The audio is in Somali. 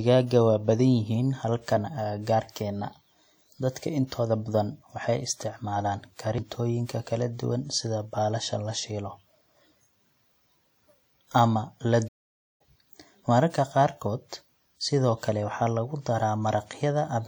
digaagga waa badan yihiin halkan agagaarkeena. Dadka intooda badan waxay isticmaalaan karinta cuntooyin kala duwan sida baalasha la shiilo ama la Mararka qaarkood sidoo kale waxaa lagu daraa maraqyada ama